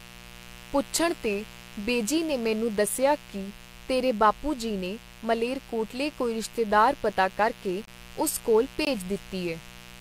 ਪੁੱਛਣ ਤੇ ਬੇਜੀ ਨੇ ਮੈਨੂੰ ਦੱਸਿਆ ਕੀ ਤੇਰੇ ਬਾਪੂ ਜੀ ਨੇ ਮਲੇਰਕੋਟਲੇ ਕੋਈ ਰਿਸ਼ਤੇਦਾਰ ਪਤਾ ਕਰਕੇ ਉਸ ਕੋਲ ਭੇਜ ਦਿੱਤੀ ਐ.